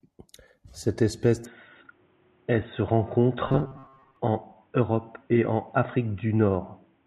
Cette espèce est se rencontre en Europe et en Afrique du Nord.